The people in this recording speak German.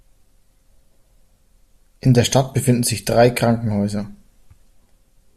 In der Stadt befinden sich drei Krankenhäuser.